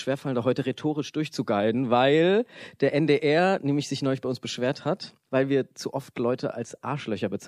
schwerfallen, da heute rhetorisch durchzugeilen, weil der NDR nämlich sich neulich bei uns beschwert hat, weil wir zu oft Leute als Arschlöcher